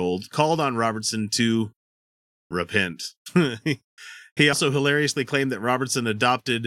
old, called on Robertson to repent. he also hilariously claimed that Robertson adopted